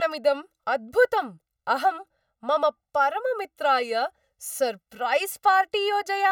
अद्भुतम्, अहं मम परममित्राय सर्प्रैस् पार्टी योजयामि।